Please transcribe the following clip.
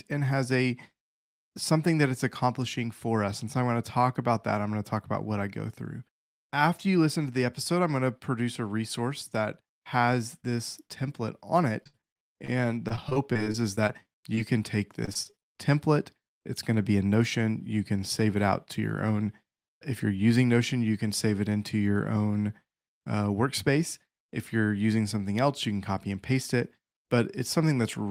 and has a something that it's accomplishing for us. And so I'm going to talk about that. I'm going to talk about what I go through. After you listen to the episode, I'm going to produce a resource that has this template on it. And the hope is is that you can take this template. It's going to be in Notion. You can save it out to your own if you're using Notion, you can save it into your own uh, workspace. If you're using something else, you can copy and paste it. But it's something that's